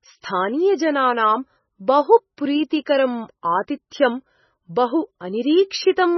स्थानीयजनानां बहुप्रीतिकरम् आतिथ्यम् बहु अनिरीक्षितम्